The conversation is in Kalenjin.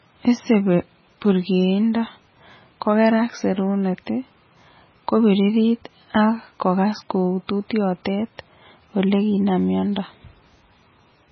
Isupi purkeindo, Kogerak serunet ii, kopiririt ag kogas koutut yoten ele kinam mindo.